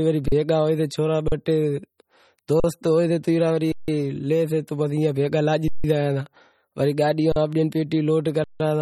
تا چھورا ہوسیں دوست بے ٹے تو ای لے بھیگا لاگی زاں تا۔ گاڈیوں میں پیٹیاں لوڈ کراں